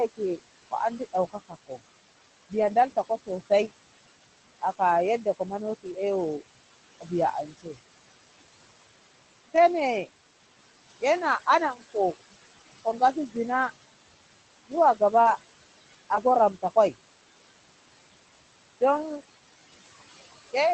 ke ko andi daukaka ko biya ndalta ko sosai afa yadda ka monoti eyo a biya anshe tene ena ananko ko gaf zina zuwa gaba a goramta kai don e